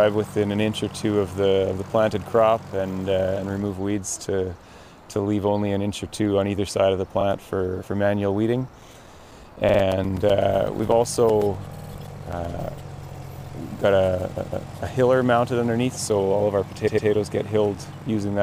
within an inch or two of the, of the planted crop and, uh, and remove weeds to to leave only an inch or two on either side of the plant for, for manual weeding. And uh, we've also uh, got a, a, hiller mounted underneath, so all of our potatoes get hilled using